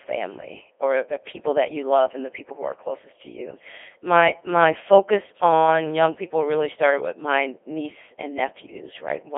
family or the people that you love and the people who are closest to you my my focus on young people really started with my niece and nephews right